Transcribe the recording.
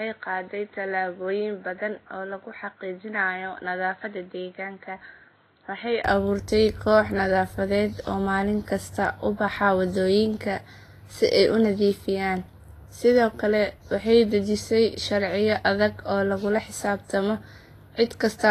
qaaday talaabooyin badan oo lagu xaqiijinayo nadaafada deegaanka. Waxay abuurtay kooxo nadaafadeed oo maalin kasta u baxa wadooyinka si ay u nadiifiyaan. Sidoo kale, waxay dejisay sharciyo adag oo lagula xisaabtamo cid kasta